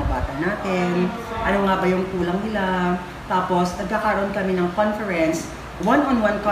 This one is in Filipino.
mga bata natin, ano nga ba yung kulang nila, tapos nagkakaroon kami ng conference one-on-one -on -one